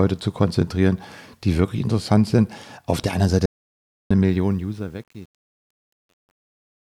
Leute zu konzentrieren, die wirklich interessant sind. Auf der anderen Seite, eine Million User weggeht, ich meine, Facebook, weißt du, wir haben die